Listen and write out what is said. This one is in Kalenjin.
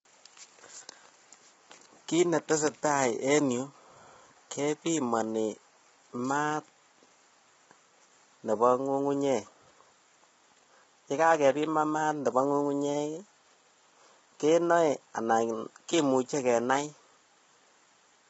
Kit netesetai en yuu kebimoni maat nebo ng'ung'unyek yekaa kepiman maat nebo ng'ung'unyek ii keone anan kimuche kenai